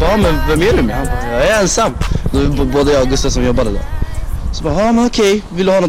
bara, ah, men vem är du med? Han bara, jag är ensam. Då både jag och Gustav som jobbade då. Så bara, ja ah, men okej, vill du ha något